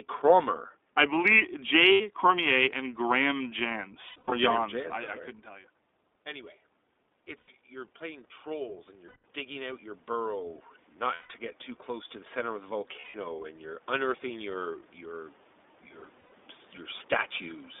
Cormier. I believe Jay Cormier and Graham Jans or Jans. Jans I, I couldn't tell you. Anyway, it's you're playing trolls and you're digging out your burrow not to get too close to the center of the volcano and you're unearthing your your your your statues